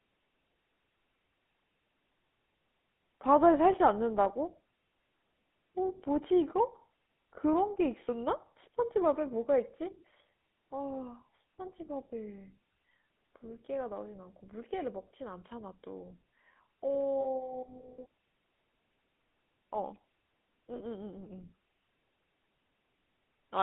바다에 살지 않는다고? 어, 뭐지 이거? 그런 게 있었나? 스펀지밥에 뭐가 있지? 아, 스펀지밥에 물개가 나오진 않고 물개를 먹진 않잖아 또. 어, 어, 응응응응.